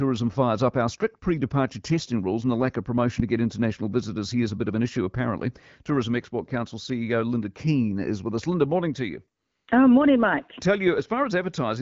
tourism fires up. Our strict pre departure testing rules and the lack of promotion to get international visitors here is a bit of an issue, apparently. Tourism Export Council CEO Lynda Keene is with us. Lynda, morning to you. Oh, morning, Mike. Tell you, as far as advertising,